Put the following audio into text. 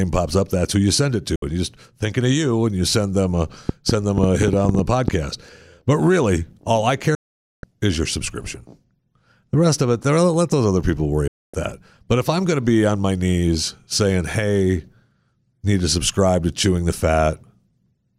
name pops up, that's who you send it to. And you just thinking of you, and you send them a send them a hit on the podcast. But really, all I care is your subscription. The rest of it, let those other people worry that. But if I'm going to be on my knees saying, "Hey," need to subscribe to Chewing the Fat.